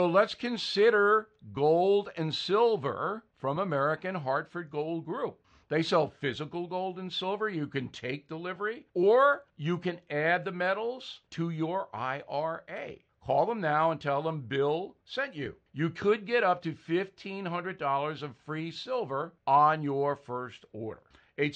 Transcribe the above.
let's consider gold and silver from American Hartford Gold Group. They sell physical gold and silver. You can take delivery, or you can add the metals to your IRA. Call them now and tell them Bill sent you. You could get up to $1,500 of free silver on your first order.